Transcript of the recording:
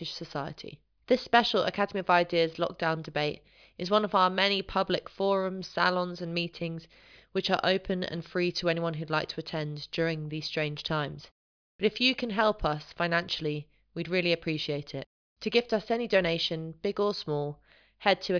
society? This special Academy of Ideas lockdown debate is one of our many public forums, salons, and meetings which are open and free to anyone who'd like to attend during these strange times. But if you can help us financially, we'd really appreciate it. To gift us any donation, big or small, head to